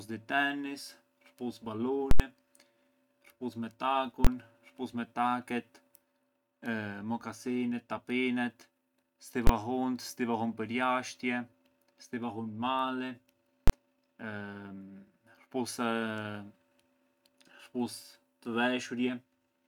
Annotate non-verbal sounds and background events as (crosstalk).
dhi tenis, Këpucet baluni, Këpucet me takun, Këpucet me taket, mokasinet, tapinet, Stivallunët, Stivallunët përjashtje, Stivallunët mali, këpucë (hesitation) këpucët të veshurje.